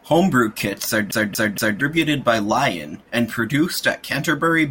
Home-brew kits are distributed by Lion and produced at Canterbury